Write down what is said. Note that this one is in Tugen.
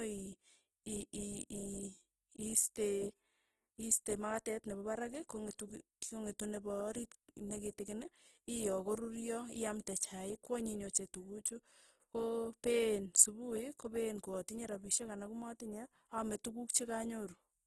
inyoi inyoii iiste iiste makatet nepa parak kong'etu kong'etu nepa oriit nekitin iioo koruryo iamte chaik kwanyiny ochei tukuchu, ko peen supui kopeen ng'a tinye rapishek anan komatinye aame tukuk cha kanyoru.